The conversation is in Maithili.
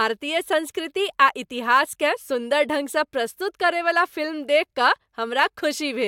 भारतीय संस्कृति आ इतिहासकेँ सुन्दर ढंग सँ प्रस्तुत करयवला फिल्म देखि कऽ हमरा खुशी